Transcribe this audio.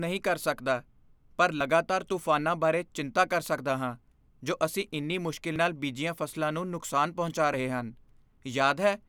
ਨਹੀਂ ਕਰ ਸਕਦਾ ਪਰ ਲਗਾਤਾਰ ਤੂਫਾਨਾਂ ਬਾਰੇ ਚਿੰਤਾ ਕਰ ਸਕਦਾ ਹਾਂ ਜੋ ਅਸੀਂ ਇੰਨੀ ਮੁਸ਼ਕਿਲ ਨਾਲ ਬੀਜੀਆਂ ਫ਼ਸਲਾਂ ਨੂੰ ਨੁਕਸਾਨ ਪਹੁੰਚਾ ਰਹੇ ਹਨ। ਯਾਦ ਹੈ